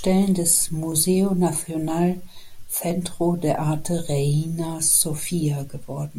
des "Museo Nacional Centro de Arte Reina Sofía" geworden.